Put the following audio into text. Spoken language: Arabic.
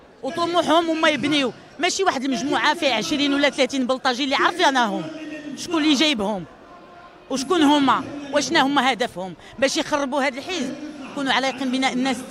وطموحهم هما يبنيو ماشي واحد المجموعه فيها 20 ولا 30 بلطجي اللي عرفناهم شكون اللي جايبهم وشكون هما واشنا هما هدفهم باش يخربوا هذا الحزب كونوا على يقين بنا الناس